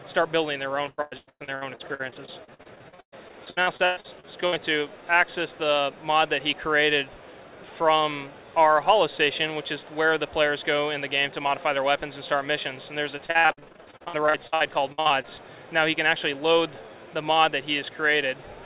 start building their own projects and their own experiences. So now Seth's going to access the mod that he created from our hollow station, which is where the players go in the game to modify their weapons and start missions. And there's a tab on the right side called mods. Now he can actually load the mod that he has created